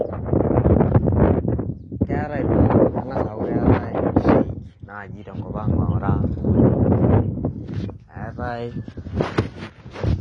keng'asa aaku keetae sheik naaji tenkop ang' eetae